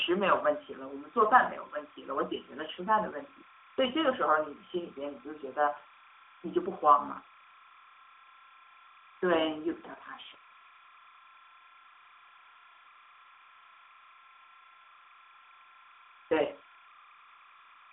食没有问题了，我们做饭没有问题了，我解决了吃饭的问题，所以这个时候你心里边你就觉得你就不慌了，对，你就比较踏实。对。